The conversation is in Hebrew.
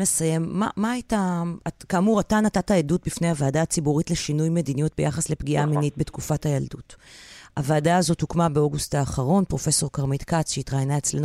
לסיים. מה, מה הייתה, את, כאמור, אתה נתת עדות בפני הוועדה הציבורית לשינוי מדיניות ביחס לפגיעה נכון. מינית בתקופת הילדות. הוועדה הזאת הוקמה באוגוסט האחרון, פרופסור כרמית כץ, שהתראיינה אצלנו